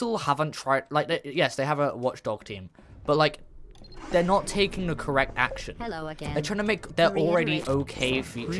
haven't tried, like, they, yes, they have a watchdog team, but, like, they're not taking the correct action. Hello again. They're trying to make their already okay features